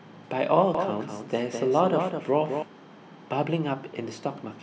by all accounts there is a lot of bubbling up in the stock market